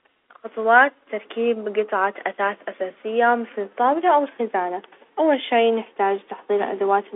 عشان تسوي آيس كريم في البيت، تحتاج كريمة خفق، حليب مكثف، وفانيليا. تخلطهم مع بعض، وتحطهم في علبة